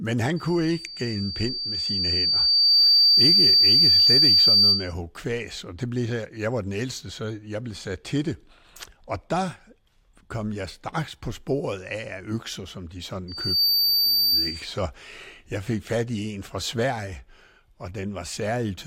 men han kunne ikke en pind med sine hænder. Ikke, ikke slet ikke sådan noget med at hugge kvæs, og det blev, jeg var den ældste, så jeg blev sat til det. Og der kom jeg straks på sporet af økser, som de sådan købte, de duede ikke. Så jeg fik fat i en fra Sverige, og den var særlig